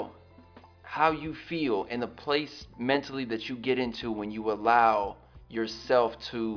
how you feel and the place mentally that you get into when you allow yourself to